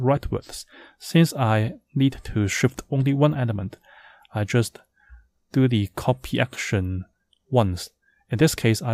rightwards. Since I need to shift only one element, I just do the copy action once. In this case, I